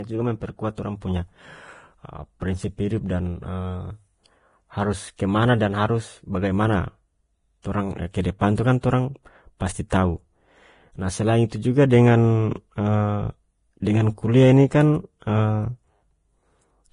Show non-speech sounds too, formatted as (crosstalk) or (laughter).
juga memperkuat torang punya (hesitation) prinsip hidup dan (hesitation) harus kemana dan harus bagaimana torang (hesitation) kedepan tu kan torang pasti tau nah selain itu juga dengan (hesitation) dengan kuliah ini kan (hesitation)